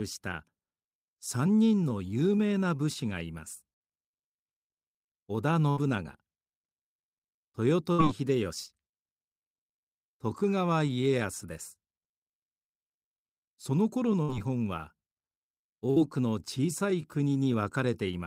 した3人の有名な武士がいます。織田信長、豊臣秀吉、徳川家康です。その頃の日本は多くの小さい国に分かれていま